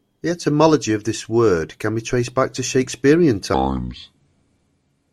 The etymology of this word can be traced back to Shakespearean times.